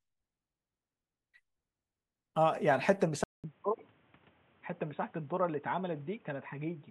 اه يعني حتى مساحه الذره حتى مساحه الذره اللي اتعملت دي كانت حقيقي